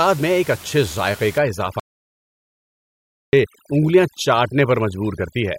میں ایک اچھے ذائقے کا اضافہ مجھے انگلیاں چاٹنے پر مجبور کرتی ہے۔